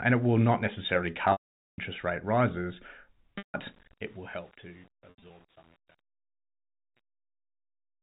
and it will not necessarily cover interest rate rises, but it will help to absorb some of that the thing is with interest